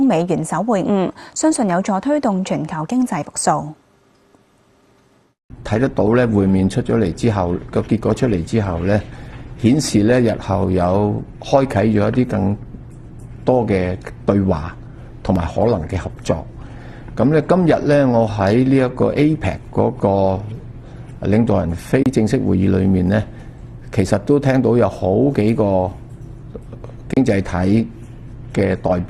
美元首會晤，相信有助推動全球經濟復苏。睇得到咧，會面出咗嚟之後，個結果出嚟之後咧，顯示咧日後有開啟咗一啲更多嘅對話同埋可能嘅合作。咁咧，今日咧，我喺呢一個 APEC 嗰個領導人非正式會議里面咧，其實都聽到有好幾個。經濟體嘅代